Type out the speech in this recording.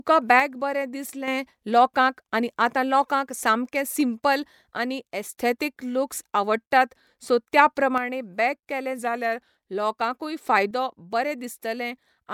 तुका बॅग बरें दिसलें लोकांक आनी आतां लोकांक सामकें सिम्पल आनी एस्थेथीक लुक्स आवडटात सो त्या प्रमाणे बॅग केलें जाल्यार लोकांकूय फायदो बरें दिसतलें